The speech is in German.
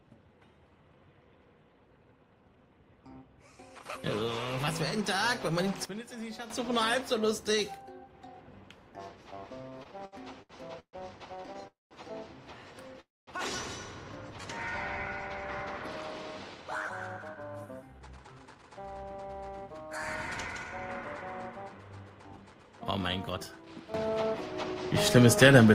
Also, was für ein Tag, wenn man zumindest ist die Schatzsuche nur halb so lustig. schlimm ist der denn bitte?